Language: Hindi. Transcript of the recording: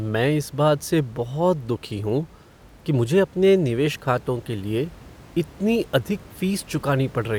मैं इस बात से बहुत दुखी हूँ कि मुझे अपने निवेश खातों के लिए इतनी अधिक फ़ीस चुकानी पड़